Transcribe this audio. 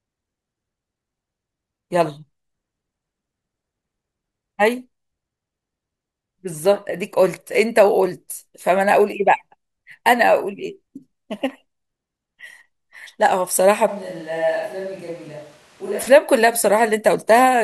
يلا هاي بالظبط أديك قلت أنت وقلت فما أنا أقول إيه بقى أنا أقول إيه لا هو بصراحة من الأفلام الجميلة والأفلام كلها بصراحة اللي أنت قلتها